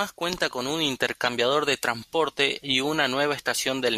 cuenta con un intercambiador de transporte y una nueva estación del